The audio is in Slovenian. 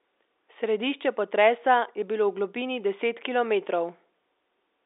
Središče potresa je bilo v globini deset kilometrov.